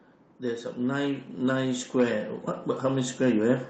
there's a nine nine square what what how many square you have